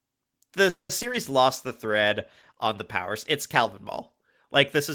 the series lost the thread on the powers. It's Calvinball. Like this is